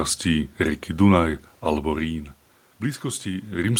častí rieky Dunaj alebo Rín – blízkosti